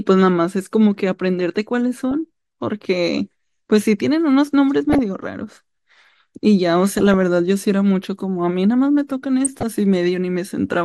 pues nada más es como que aprenderte cuáles son, porque pues sí tienen unos nombres medio raros. Y ya, o sea, la verdad yo sí era mucho como a mí nada más me tocan estas y medio ni me centraba